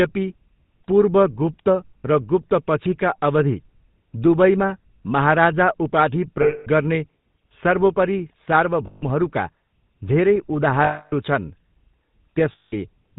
पूर्व गुप्त र गुप्तपछिका अवधि दुवैमा महाराजा उपाधि गर्ने सर्वोपरि सार्वभौमहरूका धेरै उदाहरणहरू छन्, त्यसैले